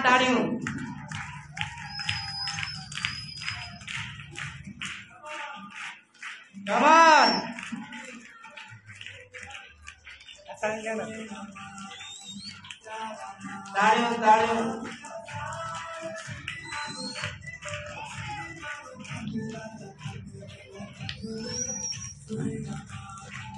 ताड़ियूं Come on. ताड़ियों ताड़ियों Thank you. Tari dani,